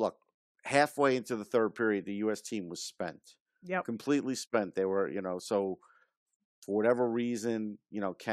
look, halfway into the third period, the US team was spent. Yeah. Completely spent. They were, you know, so for whatever reason, you know,